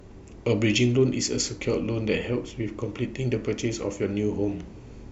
A bridging loan is A secured loan that helps with completing the purchase of your new home